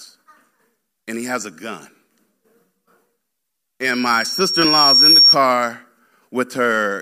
and he has a gun. And my sister in law is in the car with her